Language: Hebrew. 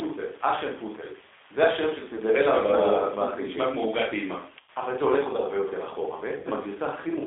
פוטל, אשן פוטל. זה השם של סינדרלה באחים גרים. נשמע כמו עוגת אימא. אבל זה הולך עוד הרבה יותר אחורה. בעצם הגרסה הכי